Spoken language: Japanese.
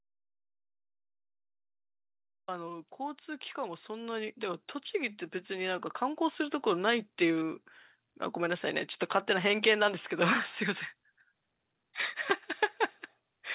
かあの、交通機関もそんなに、だから栃木って別になんか観光するところないっていう、あ、ごめんなさいね。ちょっと勝手な偏見なんですけど、すいません。